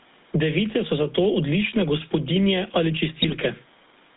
Device so zato odlične gospodinje ali čistilke.